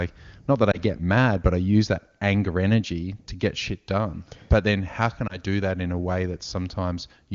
like, not that I get mad, but I use that anger energy to get shit done. But then how can do that in a way that's sometimes